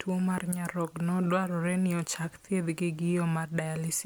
tuwo mar nyarogno, dwarore ni ochak thiedhgi gi yoo mar dialysis.